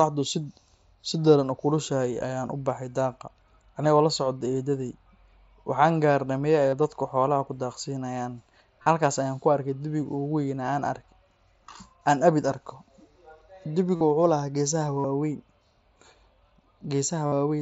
qorraxdu si daran u kulushahay ayaan u baxay daaqa, anigoo la socda eedaday. Waxaan gaarnay meel ay dadku xoolaha ku daaqsiiyaan. Halkaas ayaan ku arkay dibigii ugu weynaa ee aan abid arko. Dibigu wuxuu lahaa geesaha waaweyn